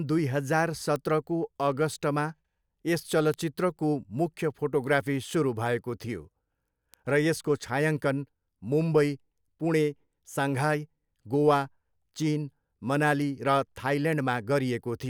दुई हजार सत्रको अगस्टमा यस चलचित्रको मुख्य फोटोग्राफी सुरु भएको थियो र यसको छायाङ्कन मुम्बई, पुणे, सङ्घाई, गोवा, चिन, मनाली र थाइल्यान्डमा गरिएको